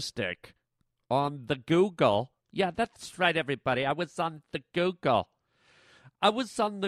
statistic on the Google. Yeah, that's right, everybody. I was on the Google. I was on the